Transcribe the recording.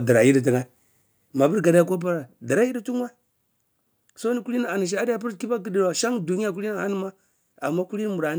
dara yiditiyeh, mapir gati aka kwapa weh dara yidi tinye so eni kulini ami adi apir kibuku didiwa shan dunya kulini ahani ma amma kulini mara